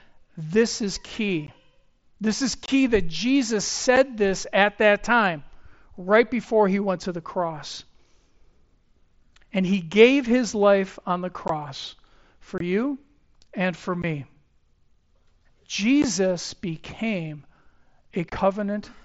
This is key. This is key that Jesus said this at that time, right before he went to the cross. And he gave his life on the cross for you and for me. Jesus became a covenant